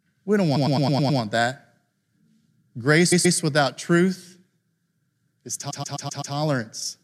We don't want that. Grace without truth is tolerance.